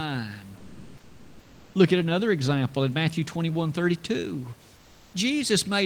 mine? Look at another example in Matthew 21 32. Jesus made